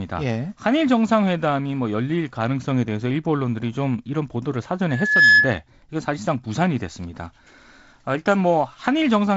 예. 한일 정상회담이 뭐 열릴 가능성에 대해서 일부 언론들이 좀 이런 보도를 사전에 했었는데 이게 사실상 부산이 됐습니다. 아, 일단 뭐 한일